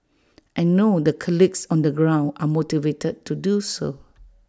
I know the colleagues on the ground are motivated to do so